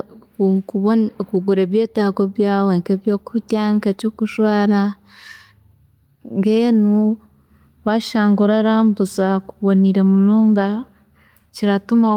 kubo kuboona kugura ebyetaago byawe nkebyokurya, nkekyokujwaara, mbwenu washanga oraraambuza kuboniire munonga, kiratuma